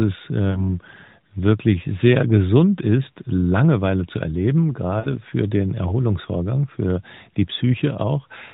es ähm, wirklich sehr gesund ist, Langeweile zu erleben, gerade für den Erholungsvorgang, für die Psyche auch,